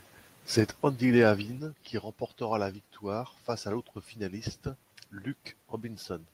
C'est Andy Leavine qui remportera la victoire face à l'autre finaliste, Luke Robinson.